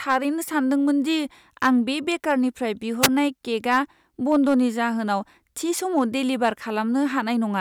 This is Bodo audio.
थारैनो सानदोंमोन दि आं बे बेकारनिफ्राय बिहरनाय केकआ बन्दनि जाहोनाव थि समाव डेलिभार खालामनो हानाय नङा।